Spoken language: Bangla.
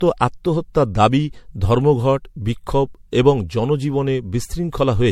আত্মহত্যার দাবি, ধর্মঘট, বিক্ষোভ এবং জনজীবনে বিশৃঙ্খলা